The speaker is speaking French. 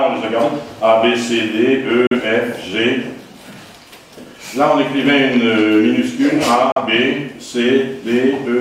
les regarde, A, B, C, D, E, F, G. Là, on écrivait une euh, minuscule, A, B, C, D, E,